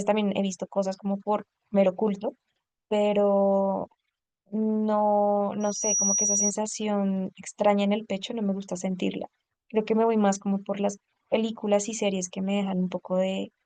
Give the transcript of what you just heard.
también he visto cosas como por mero culto, pero no, no sé, como que esa sensación extraña en el pecho no me gusta sentirla. Creo que me voy más como por las películas y series que me dejan un poco de